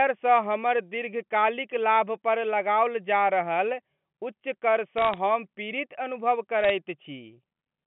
शेयरसँ हमर दीर्घकालिक लाभपर लगाओल जा रहल उच्च करसँ हम पीड़ित अनुभव करैत छी।